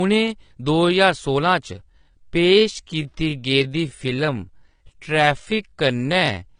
उʼनें दो ज्हार सोलां च पेश कीती गेदी फिल्म 'ट्रैफिक' कन्नै,